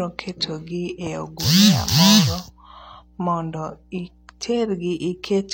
ketogi e ogunia moro mondo itergi iketgi